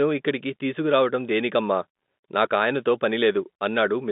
ఇక్కడికి తీసుకురావటం దేనికమ్మా? నాకాయనతో పనిలేదు! అన్నాడు